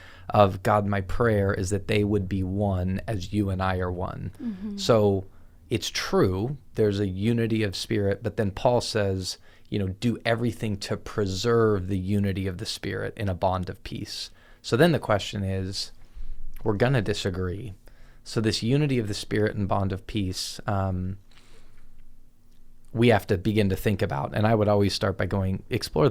of God, my prayer is that they would be one as you and I are one. Mm-hmm. So it's true, there's a unity of spirit. But then Paul says, you know, do everything to preserve the unity of the Spirit in a bond of peace. So then the question is, we're going to disagree. So, this unity of the Spirit and bond of peace, um, we have to begin to think about. And I would always start by going, explore